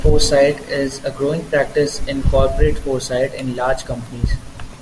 foresight is a growing practice in corporate foresight in large companies.